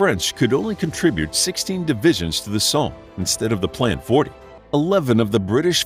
French could only contribute 16 divisions to the Somme instead of the planned 40. 11 of the British